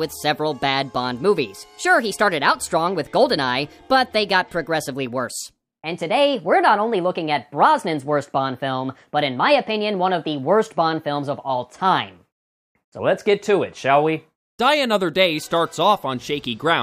with several bad Bond movies. Sure, he started out strong with GoldenEye, but they got progressively worse. And today, we're not only looking at Brosnan's worst Bond film, but in my opinion, one of the worst Bond films of all time. So let's get to it, shall we? Die Another Day starts off on shaky ground